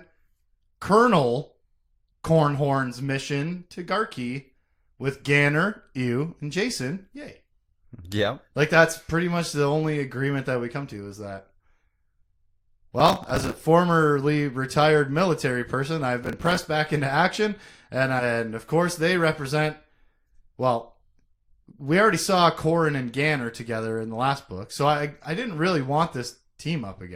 Colonel Cornhorn's mission to Garqi with Ganner, you, and Jacen. Yay. Yeah. Like that's pretty much the only agreement that we come to is that well, as a formerly retired military person, I've been pressed back into action, and I'm And of course, they represent, well, we already saw Corran and Ganner together in the last book, so I, I didn't really want this team up again.